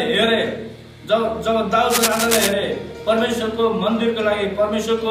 हेरे जब जब दाउद राजाले हेरे परमेश्वरको मन्दिरको लागि परमेश्वरको